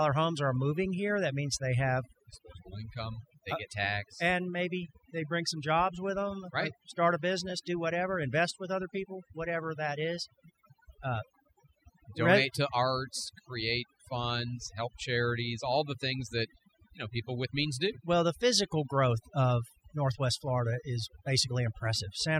dollar homes are moving here, that means they have disposable income, they uh, get taxed, and maybe they bring some jobs with them, uh, right? Start a business, do whatever, invest with other people, whatever that is. Uh, Donate to arts, create funds, help charities, all the things that you know people with means do. Well, the physical growth of Northwest Florida is basically impressive. Santa